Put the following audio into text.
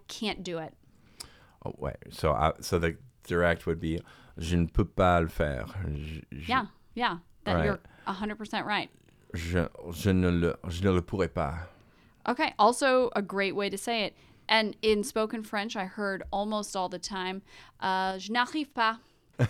can't do it wait, oh, So I, uh, so the direct would be je ne peux pas le faire. Je, je, yeah, yeah. That right. you're 100% right. Je, je ne le je ne le pourrais pas. Okay, also a great way to say it. And in spoken French, I heard almost all the time, uh, je n'arrive pas.